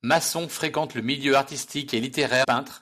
Masson fréquente le milieu artistique et littéraire peintres,